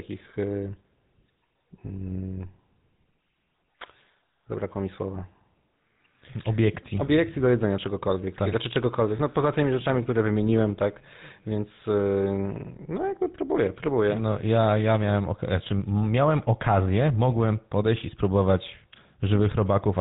takich... Mm, zabrakło mi słowa. Obiekcji. Obiekcji do jedzenia czegokolwiek. Tak. Znaczy czegokolwiek. No poza tymi rzeczami, które wymieniłem, tak. Więc y, no jakby próbuję, próbuję. No ja, ja miałem, znaczy miałem okazję, mogłem podejść i spróbować żywych robaków